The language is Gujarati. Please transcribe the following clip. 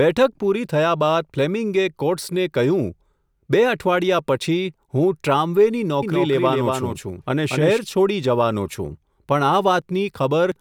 બેઠક પૂરી થયા બાદ ફ્લેમીંગે કોટ્સને કહ્યું, બે અઠવાડિયા પછી, હું ટ્રામ વૅ ની નોકરી લેવાનો છું, અને શહેર છોડી જવાનો છું, પણ આ વાતની ખબર